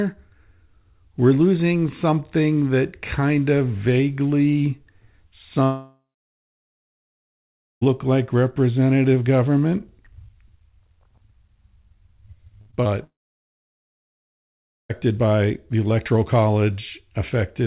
We're losing something that kind of vaguely look like representative government, but affected by the electoral college, affected